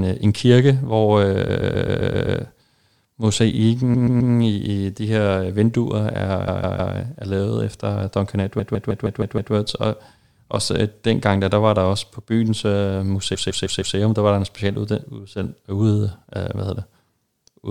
en kirke, hvor øh, mosaikken i, i de her vinduer er, er lavet efter Duncan Edwards. Og også øh, dengang, der, der var der også på byens øh, museum, der var der en speciel ud, ud, ud, øh, hvad hedder det? Ud,